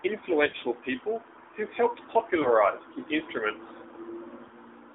influential people who helped popularize his instruments.